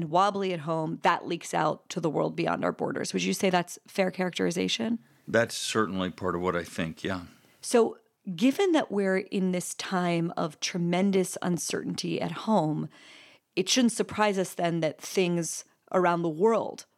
and wobbly at home, that leaks out to the world beyond our borders. Would you say that's fair characterization? That's certainly part of what I think, yeah. So, given that we're in this time of tremendous uncertainty at home, it shouldn't surprise us then that things around the world